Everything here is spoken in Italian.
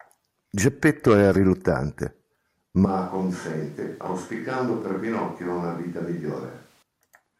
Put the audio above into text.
Geppetto è riluttante, ma acconsente auspicando per Pinocchio una vita migliore.